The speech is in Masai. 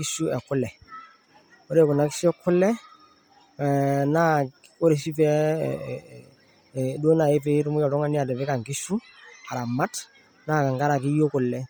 inkishu ekule, ore kuna kishu ekule ee ore oshi pee itumoki oltung'ani atipika nkishu, aramat naa tenkaraki iyieu kule,